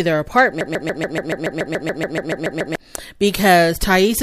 their apartment because Thais